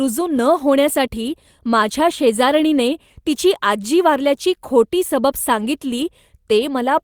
रुजू न होण्यासाठी माझ्या शेजारणीने तिची आजी वारल्याची खोटी सबब सांगितली ते मला